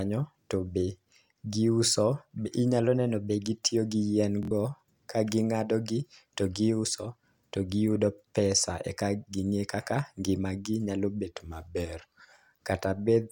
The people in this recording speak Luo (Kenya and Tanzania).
kanyo. To be giuso, inyalo neno be gitiyo gi yien go ka ging'ado gi to gi uso to giyudo pesa eka ging'e ka ngima gi nyalo bet maber. Kata be